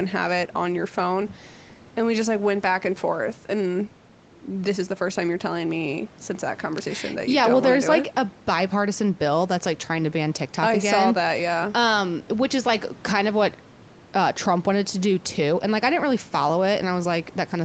have it on your phone. And we just like went back and forth. And this is the first time you're telling me since that conversation that yeah well there's like it. a bipartisan bill that's like trying to ban tiktok i again, saw that yeah um which is like kind of what uh, Trump wanted to do too. And like, I didn't really follow it. And I was like, that kind of